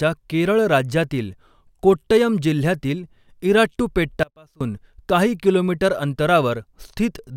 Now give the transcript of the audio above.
केरळ राज्यातील कोट्टयम जिल्ह्यातील इराट्टुपेट्टा पासून काही किलोमीटर अंतरावर स्थित